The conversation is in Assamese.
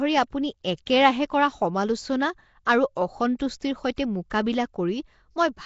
ধৰি আপুনি একেৰাহে কৰা সমালোচনা আৰু অসন্তুষ্টিৰ সৈতে মোকাবিলা কৰি মই